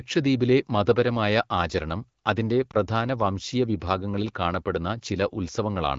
ലക്ഷദ്വീപിലെ മതപരമായ ആചരണം അതിന്റെ പ്രധാന വംശീയ വിഭാഗങ്ങളിൽ കാണപ്പെടുന്ന ചില ഉത്സവങ്ങളാണ്.